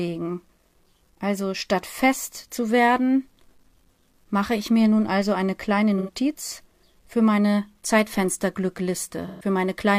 legen. Also statt fest zu werden, mache ich mir nun also eine kleine Notiz, für meine Zeitfensterglückliste, für meine kleine